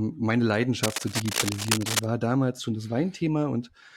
meine Leidenschaft zu digitalisieren. Und das war damals schon das Weinthema und